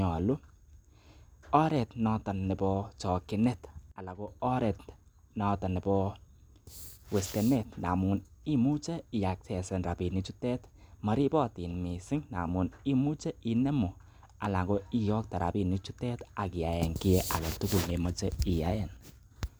nemanyolu oret noton nebo chokinet anan ko oret nootn nebo wastenet ndamun imuche iaccesesen rabinik chutet moribotin misng ngamun imuche inemu anan ko iyokte rabinik chutet ak iyaen kiy agetugul nemoche iyaen.